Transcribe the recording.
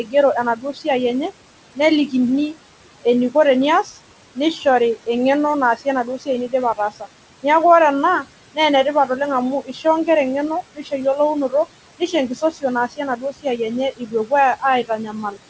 aigero enaduo siai enye nelikini eniko tenias nishori eng'eno naasie enaduo siai nidipa ataasa niaku ore ena nenetipat oleng amu ishoo inkera eng'eno nisho eyiolounoto nisho enkisosion naasie enaduo siai enye itu epuo ae aitanyamal